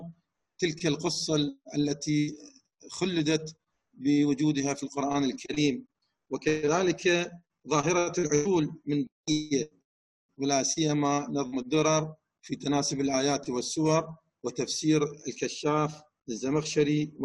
تلك القصة التي خلدت بوجودها في القرآن الكريم وكذلك ظاهرة العقول من ولا سيما نظم الدرر في تناسب الآيات والسور وتفسير الكشاف للزمخشري